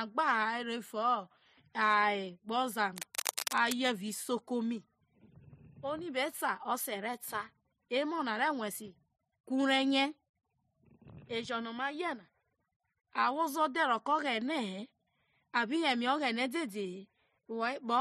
ta te emo na ejo no ma ye na awo ozo dhe ke oghene he a bi yo eme oghene dede he woho ekpa